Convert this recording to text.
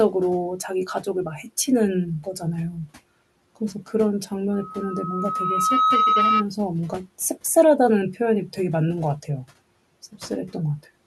본능적으로 자기 가족을 막 해치는 거잖아요. 그래서 그런 장면을 보는데 뭔가 되게 슬프기도 하면서 뭔가 씁쓸하다는 표현이 되게 맞는 것 같아요. 씁쓸했던 것 같아요.